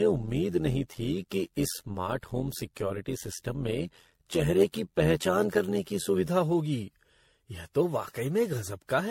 उम्मीद नहीं थी कि इस स्मार्ट होम सिक्योरिटी सिस्टम में चेहरे की पहचान करने की सुविधा होगी। यह तो वाकई में गज़ब का है!